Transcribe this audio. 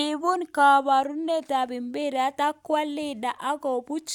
Kibun komboret ap mpiret akwo Leander ak komuch